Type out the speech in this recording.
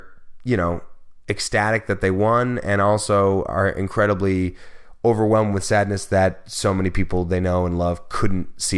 you know, ecstatic that they won and also are incredibly overwhelmed with sadness that so many people they know and love couldn't see